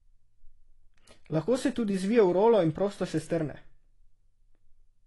Lahko se tudi zvije v rolo in prostor se strne.